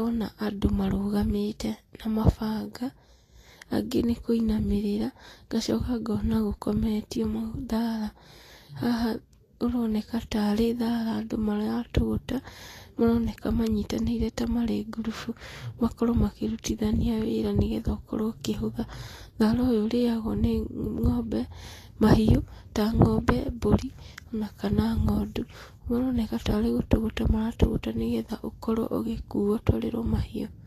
Ndĩrona andũ marũgamĩte, na mabanga, angĩ nĩ kũinamĩrĩra ngacoka ngona gũkometio thara. Haha ũroneka tarĩ thara andũ maratũgũta, maronekana manyitanĩire ta ngurubu, makorwo makĩrutithania wĩra nĩhetha ũkorwo ũkĩhũtha. Thara ũyũ ũrĩagwo nĩ ng'ombe, mahiũ, ta ng'ombe mbũri kana ng'ondu. Maroneka tarĩ gũtũgũta maratũgũta nĩgetha ũkorwo ũgĩkuwo ũtwarĩrwo mahiũ.